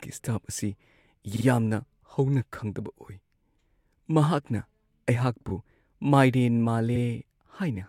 Staff ꯑꯁꯤ ꯌꯥꯝꯅ ꯍꯧꯅꯈꯪꯗꯕ ꯑꯣꯏ꯫ ꯃꯍꯥꯛꯅ ꯑꯩꯍꯥꯛꯄꯨ ꯃꯥꯏꯔꯦꯟ ꯃꯥꯜꯂꯦ ꯍꯥꯏꯅ